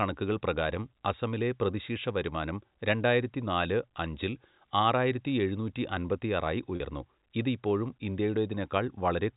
കണക്കുകൾ പ്രകാരം, അസമിലെ പ്രതിശീർഷ വരുമാനം രണ്ടായിരത്തിനാല്, അഞ്ചിൽ ആറായിരത്തി എഴുന്നൂറ്റി അമ്പത്തിയാറായി ഉയർന്നു, ഇത് ഇപ്പോഴും ഇന്ത്യയുടേതിനേക്കാൾ വളരെ